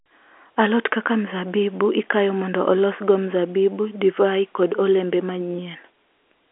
Alot kaka mzabibu ikayo mondo olosgo mzabibu, divai, kod olembe manyien.